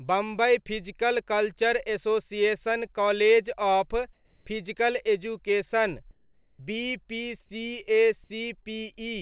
Bombay physical culture association college of physical education, BPCACPE.